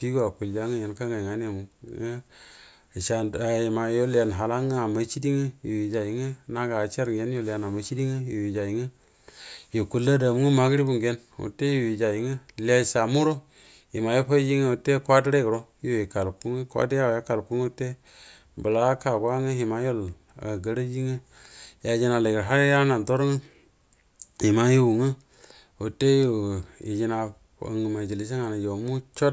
ga akul ja ngwə yan kangay nganay mu gwo yensa, yəjay ngwə, naga acar gyon yual yan a maci odo ngwə, yuə yəjay ngwo- yukudi rə nda ngwə wate mariəbu gyer wate yu yəjay ngwə, lessa mu guəro, yəma yəfajie ngwə wate kausadəray muguro yuə yəkal ku ngwə, kwajə yau yakul kuə ngwə wate, bəla kagura ngwə wate yama yual ganaji ya ma you ngwo wate you yejəna majialisa nganay yu muə cuot